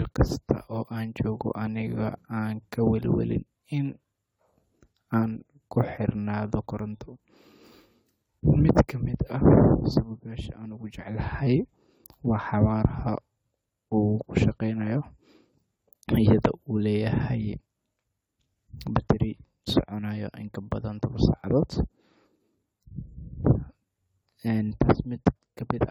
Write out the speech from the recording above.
melkasto oo aan jogo aniigo kaa walwaalin iin aan kuu xirnaado korantoo. miid kamiid sawabyasha aan ogu jeclaahay waaxa hoor uu kuu shaqeynaayo iyadoo uu leyahay batiri soconaya iin kabadaan tobaan sacadod. een taas mid kamiid